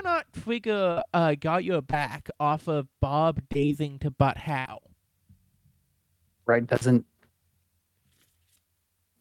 trigger uh, "Got Your Back" off of Bob dazing to But How. Right? Doesn't